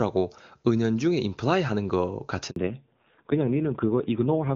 들으라고 은연중에 인플라이 하는 것 같은데 그냥 니는 그거 이그노